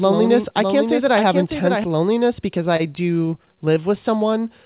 lonely, loneliness. I can't say that I have intense loneliness because I do live with someone,